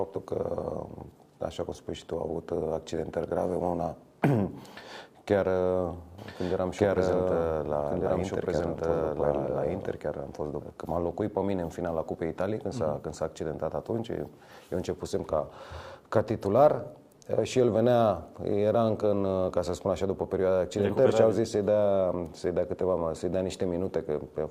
faptul că, așa cum spui și tu, a avut uh, accidente grave, una Chiar uh, când eram și eu prezent la, la Inter, chiar am fost după el uh, că m-a locuit pe mine în finala Cupei Italiei, când s-a, mm-hmm. când s-a accidentat atunci. Eu începusem ca, ca titular uh, și el venea, era încă, în, ca să spun așa, după perioada accidentării și au zis să-i dea, să-i dea câteva, să-i dea niște minute, că păi, a